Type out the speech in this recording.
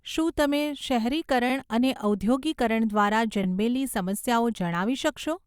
શું તમે શહેરીકરણ અને ઔધોગિકરણ દ્વારા જન્મેલી સમસ્યાઓ જણાવી શકશો?